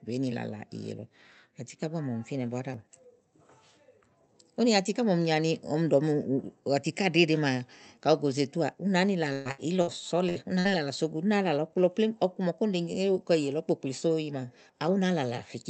bèé ni làlà ìyè lɔ atiká màa ɔmi fínɛ búá ɖálɔ̀ɔ úni atiká màa nyì ani màa ɔmi ɖò ni atiká ɖèéɖèé maa, kayi ògòzè tùuà nɛ nàá ni làlà ílɔ so ɔ̀lɛ̀ ú nàá ni làlà so uguɖì, ú nàá ni làlà ɔku lɔ awu ú nàa làlà fè si